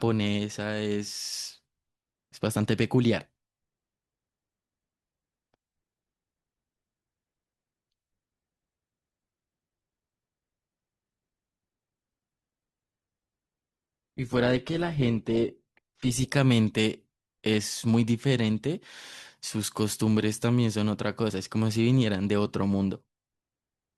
japonesa es, es bastante peculiar. Y fuera de que la gente físicamente es muy diferente, sus costumbres también son otra cosa. Es como si vinieran de otro mundo.